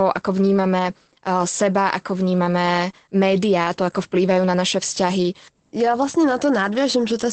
ako vnímame seba, ako vnímame médiá, to ako vplývajú na naše vzťahy, ja vlastne na to nadviažem, že tá